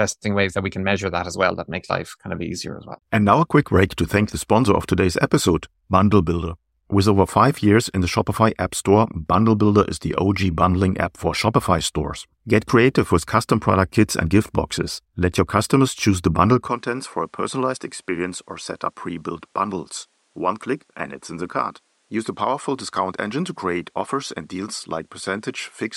interesting ways that we can measure that as well that make life kind of easier as well. And now a quick break to thank the sponsor of today's episode, Bundle Builder. With over five years in the Shopify App Store, Bundle Builder is the OG bundling app for Shopify stores. Get creative with custom product kits and gift boxes. Let your customers choose the bundle contents for a personalized experience or set up pre built bundles. One click and it's in the cart. Use the powerful discount engine to create offers and deals like percentage, fixed